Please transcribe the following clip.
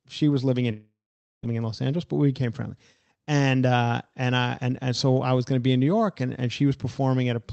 She was living in living in Los Angeles, but we became friendly. And uh, and I and, and so I was going to be in New York, and, and she was performing at a